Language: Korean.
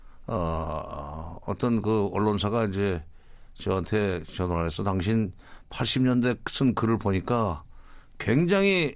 어, 어떤 그 언론사가 이제 저한테 전화를 해서 당신 80년대 쓴 글을 보니까 굉장히